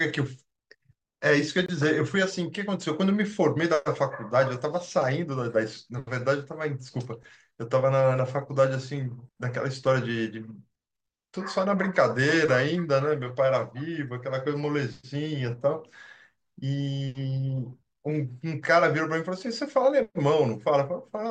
que eu... É isso que eu ia dizer. Eu fui assim, o que aconteceu? Quando eu me formei da faculdade, eu estava saindo da... da... es- Na verdade, eu estava... Desculpa. Eu estava na, na faculdade, assim, naquela história de, de tudo só na brincadeira ainda, né? Meu pai era vivo, aquela coisa molezinha e tal. E um, um cara virou para mim e falou assim: Você fala alemão, não fala? Eu falei,